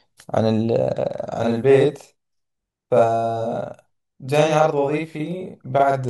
عن ال عن البيت ف جاني عرض وظيفي بعد